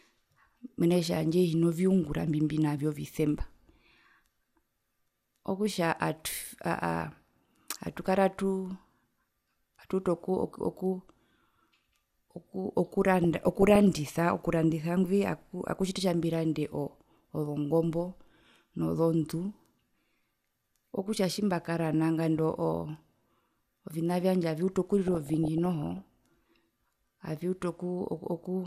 mena kutja tjandje hina viungura mbimbinavyo visemba okutja atukara atuu atuutu okuu oku oku oku randa okurandisa okurandisa ngwi okutjiti kutja mbirande ozongombo nozondu okutja tjimbakara nao nganda oo oo ovina vyandje aviutu okurira ovingi noho aviutu okuu oku